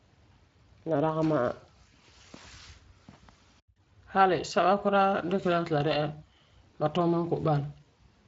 la dagi ma'a. Hali sɛba kuraa dikɛ la ti la dɛna la ba tuuma n kɔ'ɔm bala.